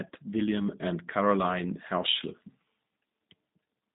William and Caroline Herschel.